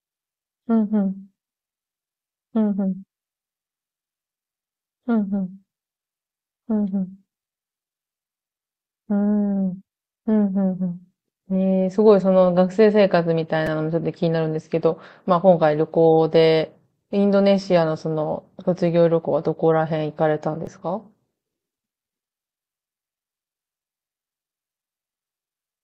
うん、うん。うん、うん。うん、うん。うん、うん。うん。うん、うんえー、ねすごいその学生生活みたいなのもちょっと気になるんですけど、まあ今回旅行で、インドネシアのその卒業旅行はどこら辺行かれたんですか